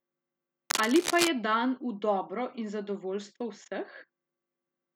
Ali pa je dan v dobro in zadovoljstvo vseh?